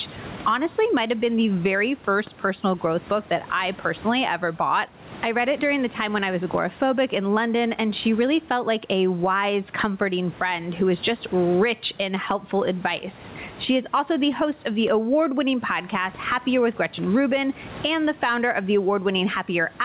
honestly might have been the very first personal growth book that I personally ever bought. I read it during the time when I was agoraphobic in London, and she really felt like a wise, comforting friend who was just rich in helpful advice. She is also the host of the award winning podcast, Happier with Gretchen Rubin, and the founder of the award winning Happier